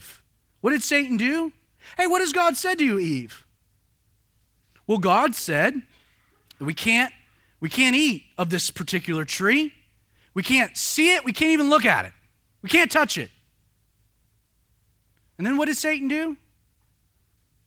what did Satan do? Hey, what has God said to you, Eve? Well, God said that we can't we can't eat of this particular tree. We can't see it, we can't even look at it. We can't touch it. And then what did Satan do?